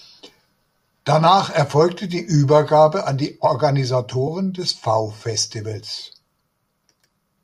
Danach erfolgte die Übergabe an die Organisatoren des V-Festivals.